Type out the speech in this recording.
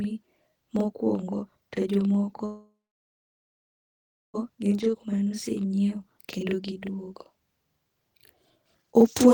mokuongo to jomoko gin jokma nosenyiewo kendo giduogo. Opuonji